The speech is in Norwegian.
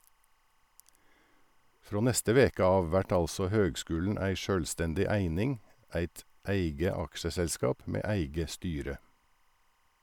Frå neste veke av vert altså høgskulen ei sjølvstendig eining , eit eige aksjeselskap med eige styre.